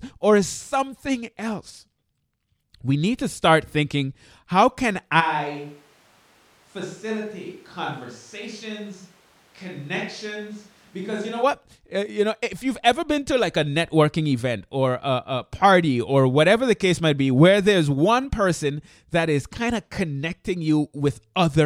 or something else. We need to start thinking how can I facilitate conversations connections because you know what uh, you know if you've ever been to like a networking event or a, a party or whatever the case might be where there's one person that is kind of connecting you with other